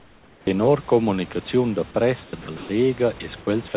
Tenor la communicaziun da pressa da Rega es quel